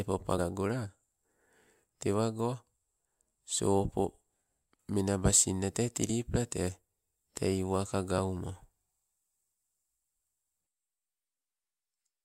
pagagola tewago sopo menabasinna tee tripla tei uwaka gaumo.